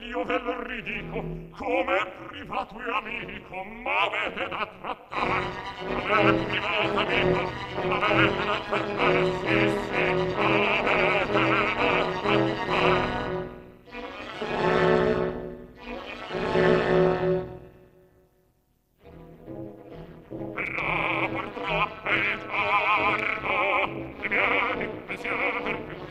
io ve lo ridico come privato e amico m'avete da trattare, come privato amico